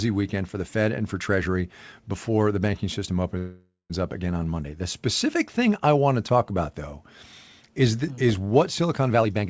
weekend for the Fed and for Treasury before the banking system opens up again on Monday. The specific thing I want to talk about, though, is the, is mm-hmm. what Silicon Valley Bank